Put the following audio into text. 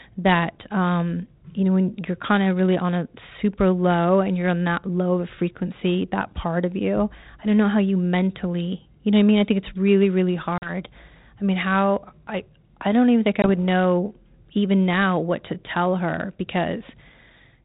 that um you know, when you're kind of really on a super low and you're on that low of a frequency, that part of you, I don't know how you mentally, you know what I mean? I think it's really, really hard. I mean, how I, I don't even think I would know even now what to tell her because,